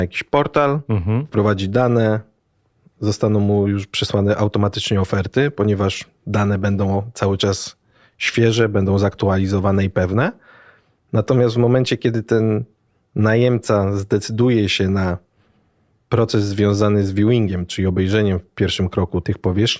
jakiś portal, mhm. wprowadzi dane, zostaną mu już przesłane automatycznie oferty, ponieważ dane będą cały czas świeże, będą zaktualizowane i pewne. Natomiast w momencie, kiedy ten najemca zdecyduje się na proces związany z viewingiem, czyli obejrzeniem w pierwszym kroku tych powierzchni,